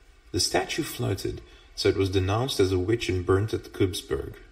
The statue floated, so it was denounced as a witch and burnt at Kubsberg.